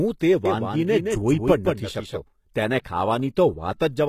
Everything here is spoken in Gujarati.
હું તે વાનગીને જોઈ પણ નથી શકતો, તેને ખાવાની તો વાત જ